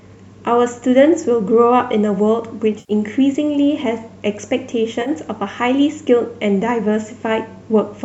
our students will grow up in a world which increasingly has expectations of a highly skilled and diversified